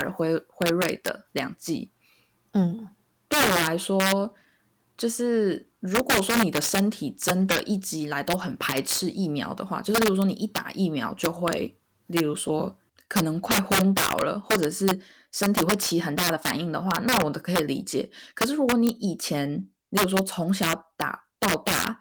了辉辉瑞的两剂。嗯，对我来说，就是如果说你的身体真的一直以来都很排斥疫苗的话，就是例如说你一打疫苗就会，例如说可能快昏倒了，或者是。身体会起很大的反应的话，那我都可以理解。可是如果你以前，例如说从小打到大，